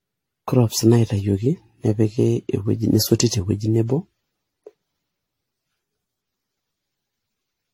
crops naitayioki , nepiki ewueji, nesoti te wuei nebo .